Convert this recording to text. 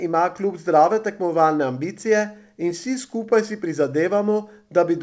ima klub zdrave tekmovalne ambicije in vsi skupaj si prizadevamo, da bi